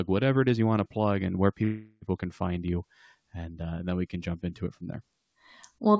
whatever it is you want to plug and where people can find you. And uh, then we can jump into it from there. Well,